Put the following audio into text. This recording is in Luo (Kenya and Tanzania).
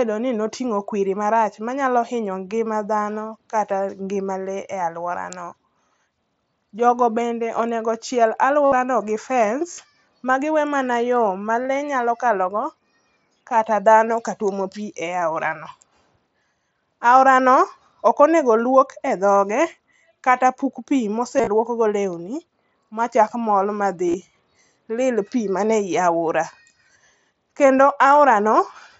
bedo ni noting'o kwiri marach manyalo hinyo ngima dhano kata ngima le e alworano. Jogo bende onego ochiel alworano gi fence, ma giwe mana yo ma le nyalo kalogo kata dhano katwomo pi e aorano. Aorano ok onego olwok e dhoge kata puk pi moseluokgo lewni, machak mol madhi lil pi manei aora. Kendo aorano,